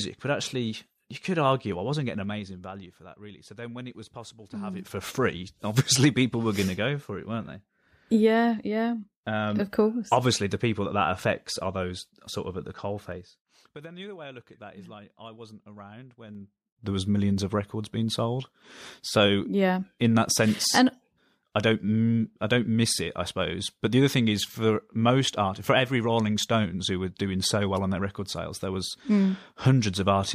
but actually you could argue I wasn't getting amazing value for that, really. So then, when it was possible to have hmm. it for free, obviously people were going to go for it, weren't they? Yeah, yeah. Um, of course. Obviously, the people that that affects are those sort of at the coalface. But then the other way I look at that is like I wasn't around when there was millions of records being sold. So yeah, in that sense, and I don't I don't miss it, I suppose. But the other thing is, for most art, for every Rolling Stones who were doing so well on their record sales, there was mm. hundreds of artists